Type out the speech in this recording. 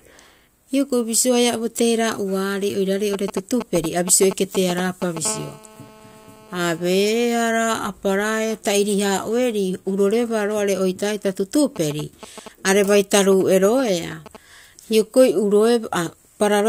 Hioko'i bisio haia boteeraa'uarei oiraarei tutuperi a bisio eketeraapa bisio a beehara a paraea tairi haa'oerii uroreba roa'are oitaa'ita tuuperi are bai taruu'eroeaa, hioko'i uroeba pararoea